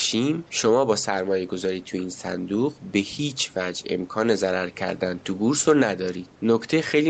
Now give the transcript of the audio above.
باشیم شما با سرمایه گذاری تو این صندوق به هیچ وجه امکان ضرر کردن تو بورس رو ندارید نکته خیلی